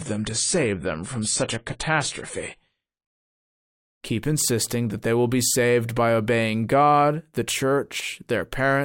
them to save them from such a catastrophe? Keep insisting that they will be saved by obeying God, the church, their parents,